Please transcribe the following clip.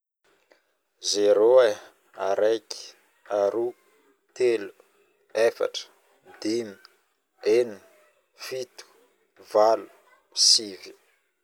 Zero, araiky, aro, telo, efatra, dimy, enigny, fito, valo, sivy,